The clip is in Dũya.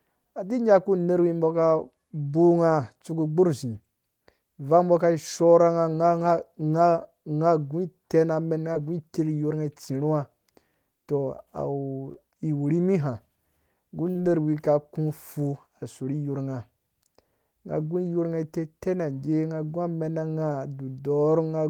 awurhi nyaku unerhwi mbɔ ka bow nga tsuku gborh uzi ivang mbo ka shoranga nga nga gu itɛnamen na gu ikerh iyorh nga tsi rhuwa tɔ awurhimiha nggu unerhwi ka ku fu asorhiyorh nga gu iyorh nga iteitenange nga gu amenanga idiorh nga